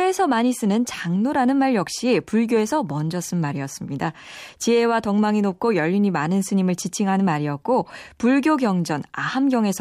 교회에서 많이 쓰는 장로라는 말 역시 불교에서 먼저 쓴 말이었습니다. 지혜와 덕망이 높고 열린이 많은 스님을 지칭하는 말이었고 불교 경전 아함경에서는